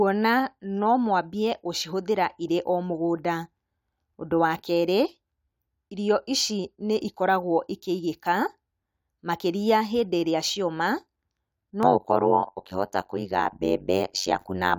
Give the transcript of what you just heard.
kuona nomwambie gũcihũthĩra irĩ o mũgũnda. Ũndũ wa kerĩ, irio ici nĩ ikoragwo ikĩigĩka makĩria hĩndĩ ĩrĩa cioma. No ũkorwo ũkĩhota kũiga mbembe ciaku na